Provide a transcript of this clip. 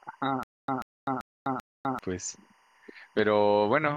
ajá, pues, pero bueno,